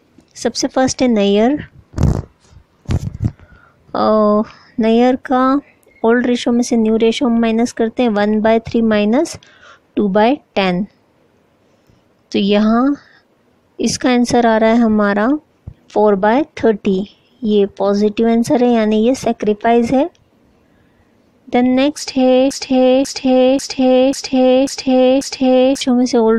सबसे फर्स्ट है नैयर नैयर का ओल्ड रेशो में से न्यू रेशो हम माइनस करते हैं one by three minus two by ten तो यहाँ इसका आंसर आ रहा है हमारा फोर बाय थर्टी ये पॉजिटिव आंसर है यानी ये सेक्रीफाइस है देन नेक्स्ट है रेशो में से ओल्ड